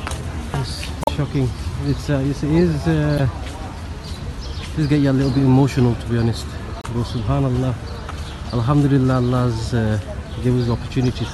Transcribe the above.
It's, shocking. It's uh, it's, it is. Uh, this get you a little bit emotional, to be honest. But Subhanallah, Alhamdulillah, Allah's uh, gave us the opportunity